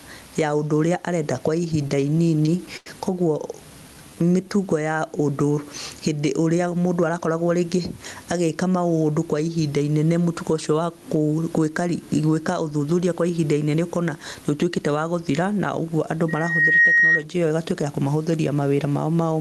ya ũndũ ũrĩa arendakwa ihinda inini. Koguo mĩtugo ya ũndũ hĩndĩ ĩrĩa rĩngĩ mũndũ arakoragwo agĩika maũndũ kwa ihinda inene, mũtugo ũcio wa gwĩka ũthuthuria kwa ihinda inene ũkona nĩ ũtuĩkĩte wa gũthira, na ũguo andũ marahũthĩra tekinoronjĩ ĩyo ĩgatuĩka ya kũmahũthĩria maũndũ mao ma o